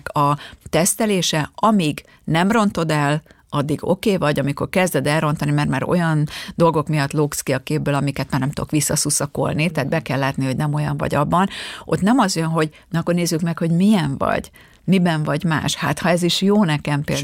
a tesztelése, amíg nem rontod el, addig oké okay vagy, amikor kezded elrontani, mert már olyan dolgok miatt lógsz ki a képből, amiket már nem tudok visszaszuszakolni, tehát be kell látni, hogy nem olyan vagy abban. Ott nem az jön, hogy na akkor nézzük meg, hogy milyen vagy miben vagy más. Hát ha ez is jó nekem például,